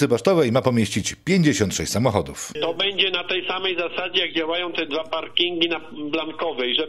Basztowej ma pomieścić 56 samochodów. To będzie na tej samej zasadzie, jak działają te dwa parkingi na Blankowej, że